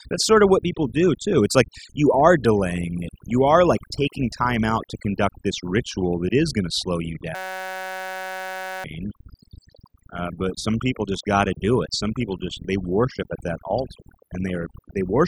That's sort of what people do too. It's like you are delaying it. You are like taking time out to conduct this ritual that is going to slow you down, brain. Uh, but some people just got to do it. Some people just they worship at that altar, and they are they worship